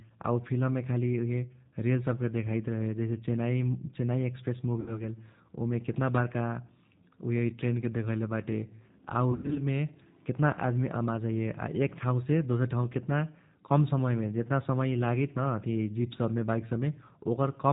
आ उ फिलममे खाली रेल सबके देखाइत रहे जैसे चेन्नई चेन्नई एक्स्प्रेस मूभी होगेल उमे केतना बर्का उइहे ट्रेनके देखैले बाटे। आ उ रेलमे केतना आदमनी आमाजाइये। आ एक ठाउसे दोसर ठाउ केतना कम समयमे जेतना समय लागित न अथि जीप सबमे बाइक सबमे ओकर कम